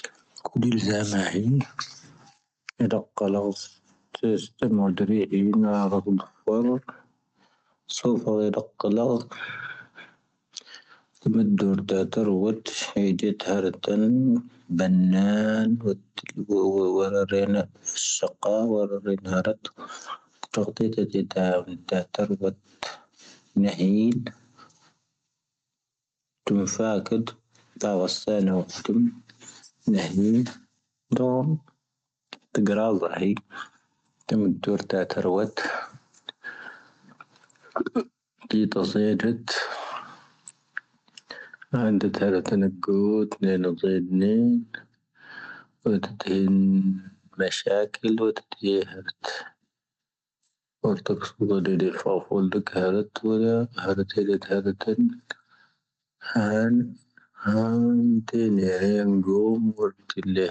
ⴽⵓⴷⵉⵍ ⵣⴰⵎⴰ ⵀⵉⵏ ⵏⴷⴰⴽⴽⴰ ⵍⴰⵙ ⵀⵉⵙⵜⵔⴻ ⵉⵎⵍⴰ ⵢⴰⴳⵓⵍ ⵙⵓⴼⴰ ⵢⴻⴷⴰⵇⵇⴰⵍ ⵉⵎⵉⴷⵓ ⵜⴰⵔⵓⵜ ⴱⴰⵏⵏⴰⵏ ⵡⴰⵔⴰⴻⵏ ⵙⵀⴰⵇⴰⵇ ⵜⴰⵜⵜⵀⵉⵏ ⵏⴰⵀⵉⴷ ⵜⵓⵏⴻ ⴼⴰⴽⵉⴷ ⵜⴰⵡⴰⵙⴰⵏⵉⴽⴽⵓⵎ ⵏⴰⵀⵉⴷ ⵜⵉⴳⵔⴰ ⵣⴰⵀⵉⴷ ⵜⴰⵎⵉⴷⵓ ⵜⴰⵀⵉⵔ ⵡⴰⵜ ⵡⴰⵜⴰⴽⵉⵍ ⵣⴰⵀⵔⴻⵏ ⵡⴰⵜⴰⵜⴽⵉⵍ ⵎⴰⵙⵀⴰⴽⵉⵍ ⵡⴰⵜⵓⴳ ⴳⴼⵓⵍ ⴽⴰⵔⴰⵜⵡⵉⵢⴰ ⵡⴰⵜⴰⵀⴰⴽ ⴽⴰⴽⴻⵏ ⵀⴰⵏ ⵀⴰⵏ ⵜⴻⵍⴻⵀⴻⵏ ⴳⵓ ⵡⴰⴰⵜⴻⵍⴻⵀⴰⵏ.